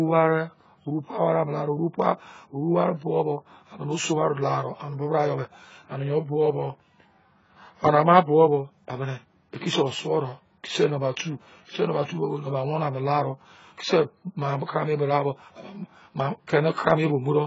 ware oru pai ware oru ware pair ware oma laro ane bo bo ikisu suro kisi no 2 no 1 balade keni kere